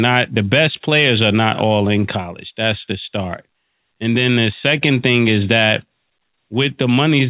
not the best players are not all in college. That's the start. And then the second thing is that with the monies